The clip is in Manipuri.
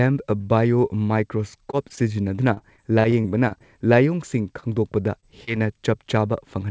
ꯂꯦꯝꯞ ꯕꯥꯏꯑꯣꯃꯥꯏꯀ꯭ꯔꯣꯁ꯭ꯀꯣꯞ ꯁꯤꯖꯤꯟꯅꯗꯨꯅ ꯂꯥꯏꯌꯦꯡꯕꯅ ꯂꯥꯏꯑꯣꯡꯁꯤꯡ ꯈꯪꯗꯣꯛꯄꯗ ꯍꯦꯟꯅ ꯆꯞ ꯆꯥꯕ